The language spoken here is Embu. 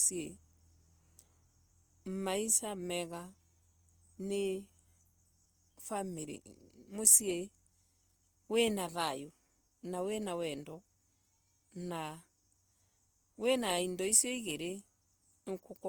musii. maisa mega ni famiri. Musii wina thayo kana wendo na wina indo isio igiri